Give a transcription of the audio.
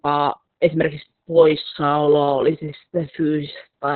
aiempaa esimerkiksi poissaoloa, oli se sitten fyysistä tai